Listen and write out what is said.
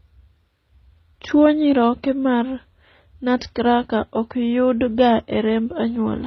Tuo nyiroke mar nutcracker ok yud ga e remb anyuola